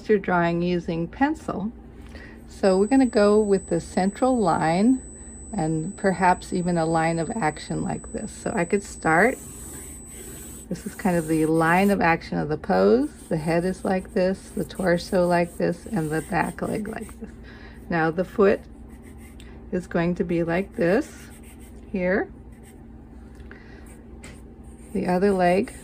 drawing using pencil. So we're going to go with the central line and perhaps even a line of action like this. So I could start. This is kind of the line of action of the pose. The head is like this, the torso like this, and the back leg like this. Now the foot is going to be like this here. The other leg,